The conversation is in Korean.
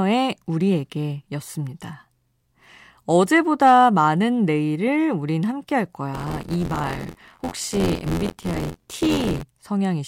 우리에게 였습니다. 어제보다 많은 내일을 우린 함께 할 거야. 이 말. 혹시 MBTI T 성향이신